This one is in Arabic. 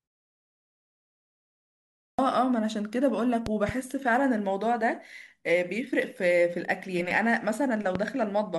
اه اه ما انا عشان كده بقول لك وبحس فعلا الموضوع ده آه، بيفرق في في الاكل يعني انا مثلا لو داخله المطبخ